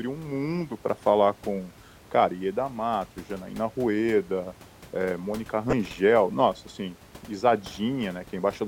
um mundo para falar com Carieda Mato, Janaína Rueda, é, Mônica Rangel, nossa, assim, Isadinha, né, que é embaixadora